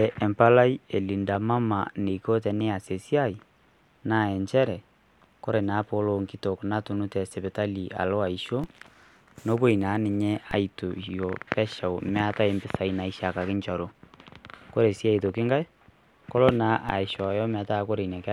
empalai e linda mama eniko tenees esiai naa kore naa tenelo enkitok natunute sipitali alo aisho nelo nepuoi naa ninye aitoisho pesho meeta impisai naishorua, ore sii aitoki enkae kelo naa asihooyo metaa ore enkerai